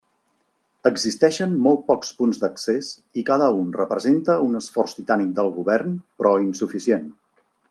Existeixen molt pocs punts d'accés i cada un representa un esforç titànic del govern però insuficient.